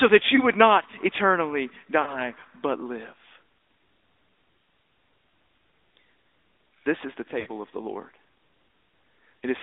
that you would not eternally die but live. This is the table of the Lord. It is